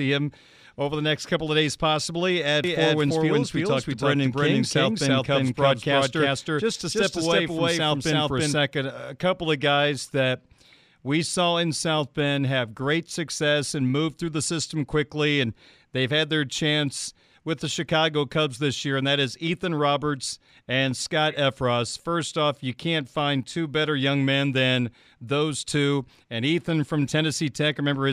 him over the next couple of days, possibly at Four Winds Field as we talk to Brendan King, South Bend Cubs broadcaster. Just to step away from South Bend for a second, a couple of guys that – we saw in South Bend have great success and move through the system quickly, and they've had their chance with the Chicago Cubs this year, and that is Ethan Roberts and Scott Effross. First off, you can't find two better young men than those two. And Ethan from Tennessee Tech, remember